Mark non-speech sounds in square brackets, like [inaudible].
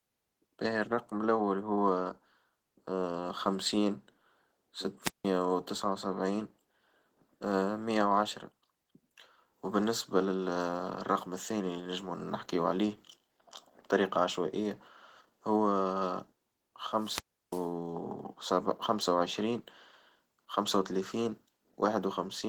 الرقم الأول هو [hesitation] خمسين ستمية وتسعة وسبعين مية وعشرة، وبالنسبة للرقم الثاني اللي نجمو نحكيو عليه بطريقة عشوائية هو [hesitation] وسب- خمسة وعشرين خمسة وتلاتين واحد وخمسين